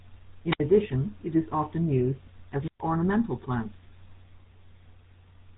In addition, it is often used as ornamental plant.